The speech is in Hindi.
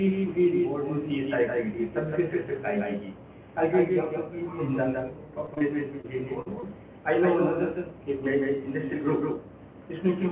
be fully involved in CSI activities, services success IG. I'll give an example in the top management is fully involved. I know another industrial group इसमें कि